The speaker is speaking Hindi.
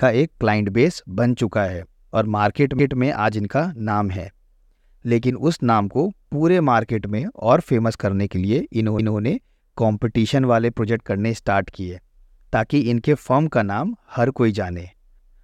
एक क्लाइंट बेस बन चुका है और मार्केट में आज इनका नाम है लेकिन उस नाम को पूरे मार्केट में और फेमस करने के लिए इन्होंने कंपटीशन वाले प्रोजेक्ट करने स्टार्ट किए ताकि इनके फर्म का नाम हर कोई जाने